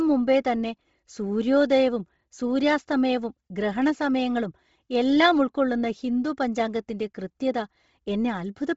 മുമ്പേ തന്നെ സൂര്യോദയവും ,സൂര്യാസ്തമയവും, ഗ്രഹണ സമയങ്ങളും എല്ലാം ഉൾക്കൊള്ളുന്ന ഹിന്ദു പഞ്ചാംഗത്തിന്‍റെ കൃത്യത എന്നെ